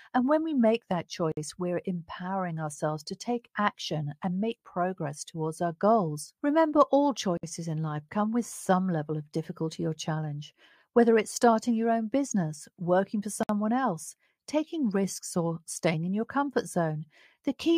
And when we make that choice, we're empowering ourselves to take action and make progress towards our goals. Remember, all choices in life come with some level of difficulty or challenge. Whether it's starting your own business, working for someone else, taking risks, or staying in your comfort zone, the key